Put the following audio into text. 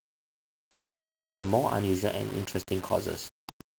here more unusual and interesting courses